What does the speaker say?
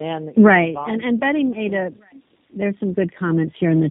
man that right. And and Betty made sure. a. There's some good comments here in the